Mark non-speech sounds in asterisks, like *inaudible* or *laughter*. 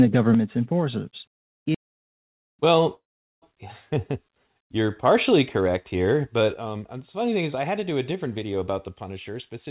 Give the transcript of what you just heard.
the government's enforcers. It- well, *laughs* you're partially correct here, but um, uh, the funny thing is, I had to do a different video about the Punisher, specifically addressing